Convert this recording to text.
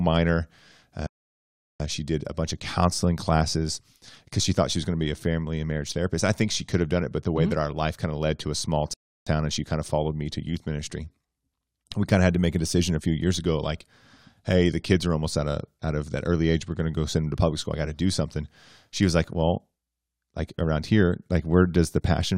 minor. Uh, she did a bunch of counseling classes because she thought she was going to be a family and marriage therapist. I think she could have done it, but the way mm-hmm. that our life kind of led to a small town and she kind of followed me to youth ministry, we kind of had to make a decision a few years ago like, hey, the kids are almost out of out of that early age. We're going to go send them to public school. I got to do something. She was like, well, like around here, like where does the passion